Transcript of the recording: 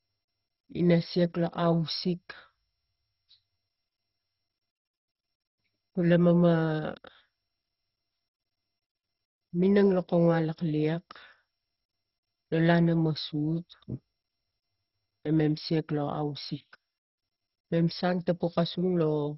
ina siak lo ausik kula mam ma minang lo kowana lak liak lo lana mosut mem siak lo ausik mem sang to pokasu lo